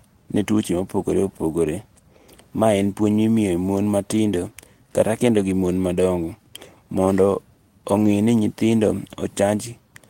ne twoche ma opogore opogore, mae en puonj ma imiyo mon matindo kata kendo gi mon madongo' mondo ongi' ni nyithindo ochanji